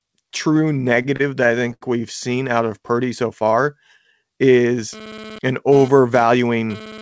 true negative that I think we've seen out of Purdy so far is an overvaluing